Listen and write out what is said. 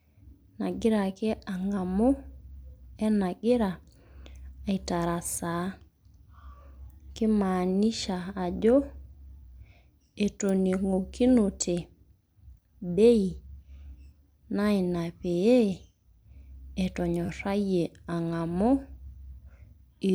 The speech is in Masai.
nagira ake ang'amu .wee nagira aitarasa. Kei maanisha ajo etoning'okinote bei naa ina pee etonyarie ang'amu